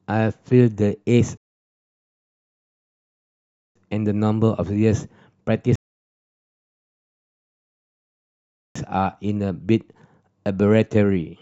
I feel that age and the number of years practice are in a bit arbitrary